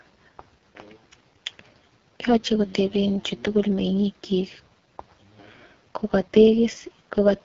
yoche koteben chutugul meng'ik kyik kokotegis